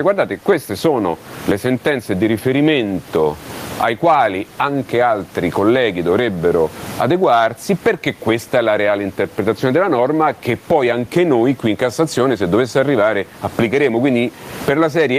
guardate, queste sono le sentenze di riferimento ai quali anche altri colleghi dovrebbero adeguarsi perché questa è la reale interpretazione della norma che poi anche noi qui in Cassazione, se dovesse arrivare, applicheremo. Quindi per la serie